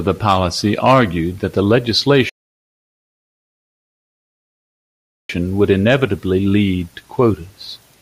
the policy argued that the legislation would inevitably lead to quotas.